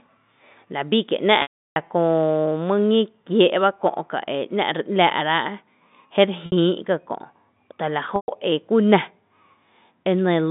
la bíi kie’ ‘ná’ köö mý ñí kiee’ ba kö’ ka’ e ‘ná’ re ‘la’ rá’ jé re jïi’ ka kö’ta la jóo’ eku ná e nɇ